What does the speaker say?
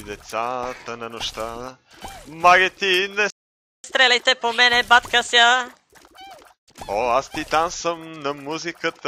децата на нощта? Магети, не стреляйте по мене, батка ся! О, аз титан съм на музиката